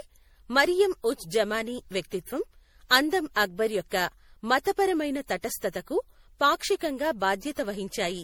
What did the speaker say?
మరియమ్ ఉజ్ జమానీ వ్యక్తిత్వం, అందం అక్బర్ యొక్క మతపరమైన తటస్థతకు పాక్షికంగా బాధ్యత వహించాయి.